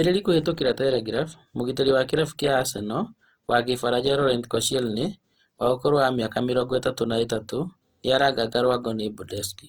kũhetũkĩra telegraph, mũgitĩri wa kĩrabu kĩa Arsenal wa kĩfaranja Laurent Koscienly wa ũkũrũ wa mĩaka mĩrongo ĩtatũ na ĩtatũ nĩraranganga rangwo nĩ Bordeaux